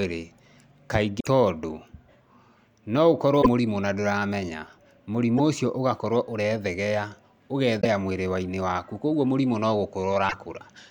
mwĩrĩ, kaingĩ tondũ no ũkorwo mũrimũ na ndũramenya, mũrimũ ũcio ũgakorwo ũrethegea, ũgethegea mwĩrĩ-inĩ waku koguo mũrimũ nogũkũra ũrakũra